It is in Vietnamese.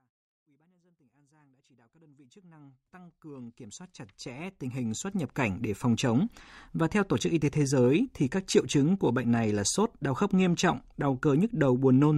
Ủy ban nhân dân tỉnh An Giang đã chỉ đạo các đơn vị chức năng tăng cường kiểm soát chặt chẽ tình hình xuất nhập cảnh để phòng chống. Và theo Tổ chức Y tế Thế giới thì các triệu chứng của bệnh này là sốt, đau khớp nghiêm trọng, đau cơ nhức đầu, buồn nôn